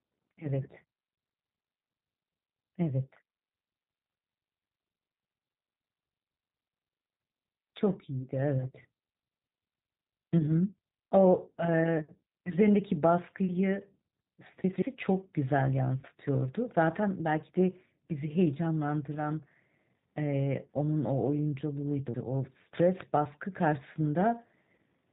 Evet. Evet. Çok iyiydi, evet. Hı hı. O e, üzerindeki baskıyı, stresi çok güzel yansıtıyordu. Zaten belki de bizi heyecanlandıran e, onun o oyunculuğuydu. O stres baskı karşısında